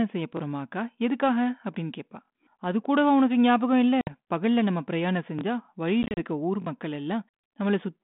செய்ய போகிறோமாக்கா எதுக்காக அப்படின்னு கேட்பா அது கூடவா உனக்கு ஞாபகம் இல்லை பகலில் நம்ம பிரயாணம் செஞ்சால் வழியில் இருக்க ஊர் மக்கள் எல்லாம் நம்மளை சுற்றி